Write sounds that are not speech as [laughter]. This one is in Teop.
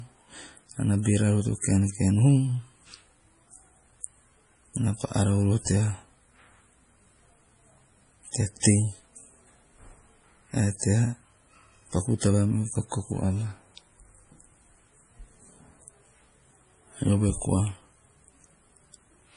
[unintelligible] naa na beera roho tea kaekaen naa pa arau roho tea tei, ae tea paku taba meo kakukaku ba. Eve koa